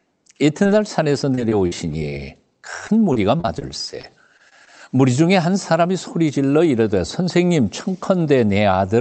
이튿날 산에서 내려오시니 큰 무리가 맞을세. 무리 중에 한 사람이 소리질러 이르되 선생님 청컨대 내 아들을